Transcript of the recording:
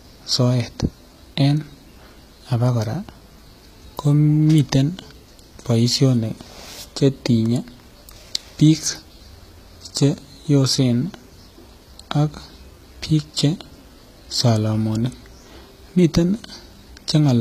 soet en abakora komiten boisionik Che tinye bik Che yoosen ak bik Che Solomonik miten bik Che